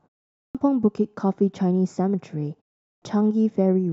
Kampong Bukit Coffee Chinese Cemetery Changi Ferry